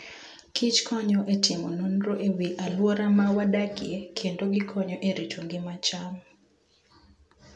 kich konyo e timo nonro e wi alwora ma wadakie kendo gikonyo e rito ngima cham.